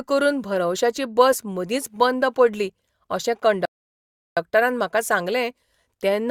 करून भरवंशाची बस मदींच बंद पडली अशें कंडक्टरान म्हाका सांगलें तेन्ना